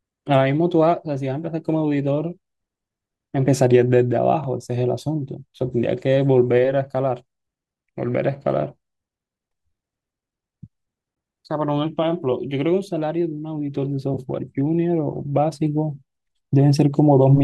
ahora mismo tú, vas- o sea, si vas a empezar como auditor, empezaría desde abajo, ese es el asunto. O sea, tendría que volver a escalar, volver a escalar. O sea, para un, por ejemplo, yo creo que un salario de un auditor de software junior o básico deben ser como